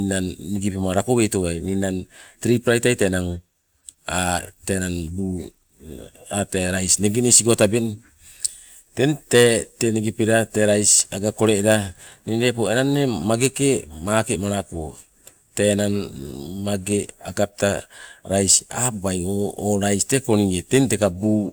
Nigipema lakoei towai ninang triplai tai tee enang tee buu- rais nigi nisgo tabeng, teng tee te nigpela tee rais aga kole ela ni lepo mage ke makemalako. Tee enang mage agapta rais apabai o, o rais te koine, teng teka buu